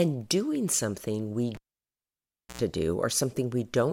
and doing something we to do or something we don't